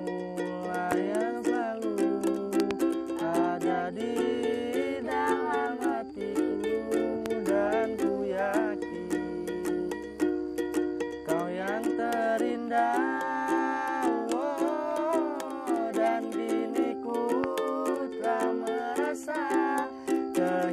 pandang oh, dan biniku telah merasa